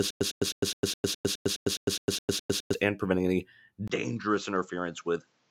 and preventing any dangerous interference with